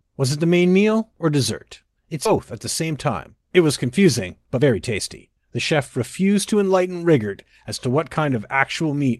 Was it the main meal or dessert? It both at the same time. It was confusing, but very tasty. The chef refused to enlighten Rigurt as to what kind of actual meat